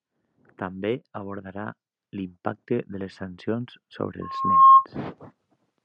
També abordarà l'impacte de les sancions sobre els nens.